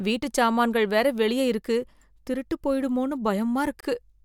வீட்டு சாமான்கள் வேற வெளியே இருக்கு திருட்டுப் போயிடுமோன்னு பயமா இருக்கு